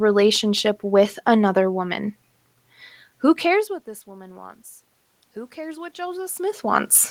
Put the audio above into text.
relationship with another woman. Who cares what this woman wants? Who cares what Joseph Smith wants?